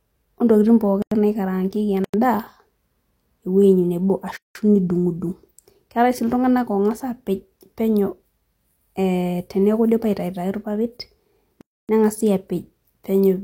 ontokiting pookin naikarangieki endaa ewueji nebo ashu nidung'udung keetae sii iltung'anak ong'as apej penyo eh teniaku idipa aitaitai irpapit neng'asi apej penyo